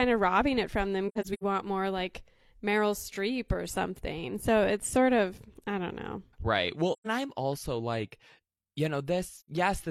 of robbing it from them because we want more like Meryl Streep or something. So it's sort of, I don't know. Right. Well, I'm also like, you know, this, yes,